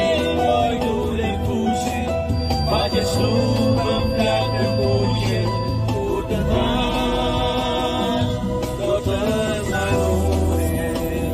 cielo, aiutare e fusi, ma Gesù non cade